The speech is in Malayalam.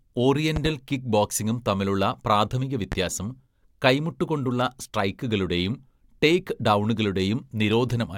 ഓറിയന്റൽ കിക്ക് ബോക്സിംഗും തമ്മിലുള്ള പ്രാഥമിക വ്യത്യാസം കൈമുട്ട് കൊണ്ടുള്ള സ്ട്രൈക്കുകളുടെയും ടേക്ക് ഡൗണുകളുടെയും നിരോധനമായിരുന്നു.